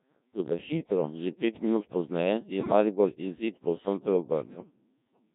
Toda hitro, že pet minut pozneje, je Maribor izid povsem preobrnil.